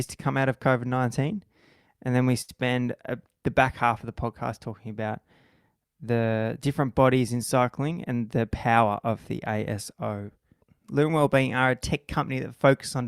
to come out of COVID nineteen, and then we spend a, uh, the back half of the podcast talking about the different bodies in cycling and the power of the ASO. Lumen Wellbeing are a tech company that focus on